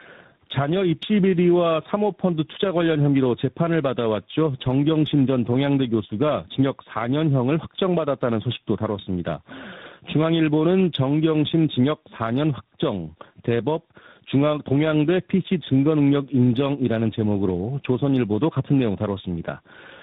자녀 입시 비리와 사모펀드 투자 관련 혐의로 재판을 받아왔죠. 정경심 전 동양대 교수가 징역 4년형을 확정받았다는 소식도 다뤘습니다. 중앙일보는 정경심 징역 4년 확정, 대법 중앙 동양대 PC 증거 능력 인정이라는 제목으로 조선일보도 같은 내용 다뤘습니다.